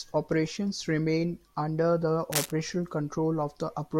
operations remain under the operational control of the